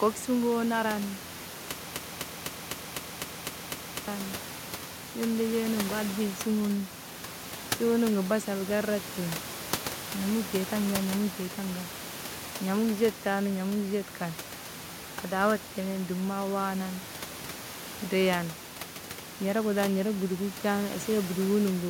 kok suŋgoo naran, naran, sirndijeenuŋgu adil suŋun, suu nuŋgu basal garrat tun n̰amuk deetaŋ kaa, n̰amuk deetaŋ kaa, n̰amuk zet taanu n̰amuk zet kan, adaawat teneenu dumnaanu waanan ndriyan n̰eregu butukuk taanu esee butukuu